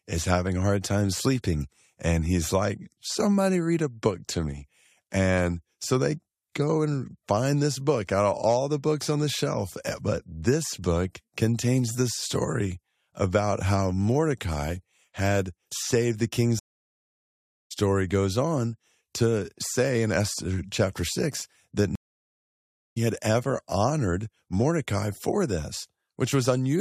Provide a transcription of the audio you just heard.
is having a hard time sleeping. And he's like, somebody read a book to me. And so they go and find this book out of all the books on the shelf. Eh, but this book contains the story about how Mordecai had saved the king's story goes on to say in Esther chapter six that had ever honored Mordecai for this, which was unusual